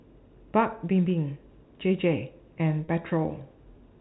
Paik's Bibim J J and Pedro